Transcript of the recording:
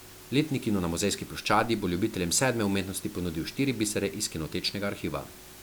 Letni kino na Muzejski ploščadi bo ljubiteljem sedme umetnosti ponudil štiri bisere iz kinotečnega arhiva.